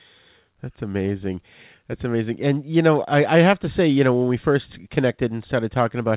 That's amazing. That's amazing. And you know, I, I have to say, you know, when we first connected and started talking about